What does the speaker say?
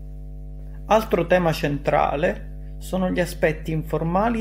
Altro tema centrale, sono gli aspetti informali